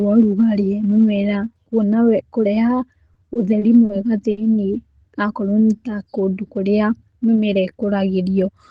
wa ũrũgarĩ mũmera wĩna kũreha ũtheri mwega thíĩni akorwo ni ta kũndũ kũrĩa mĩmera ĩkũragĩrĩo.